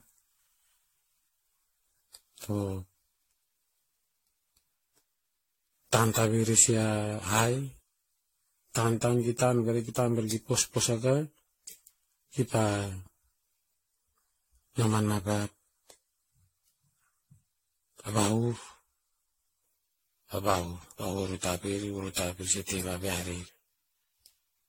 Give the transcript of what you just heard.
To, tan tavir rer sih a hai. Tan, ta, ki tan buer, ki tan buer ki pospos akah. Kipa, no man ma pah, vahuh. Pa vahuh. Vahuh o ruta pir ko ruta pir sih te vaviah rer